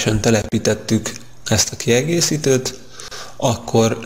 telepítettük ezt a kiegészítőt, akkor